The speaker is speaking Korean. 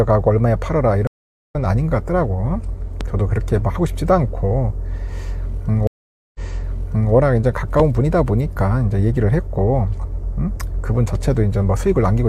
들어가고 얼마에 팔아라 이런 것은 아닌 것 같더라고 저도 그렇게 막 하고 싶지도 않고 음, 워낙 이제 가까운 분이다 보니까 이제 얘기를 했고 음? 그분 자체도 이제 뭐 수익을 남기고